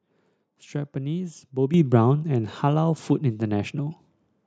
Schweppes Bobbi Brown and Halal Food International